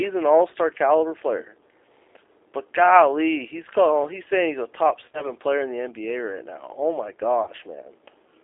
he's an all star caliber player. But golly, he's call, he's saying he's a top seven player in the NBA right now. Oh my gosh, man.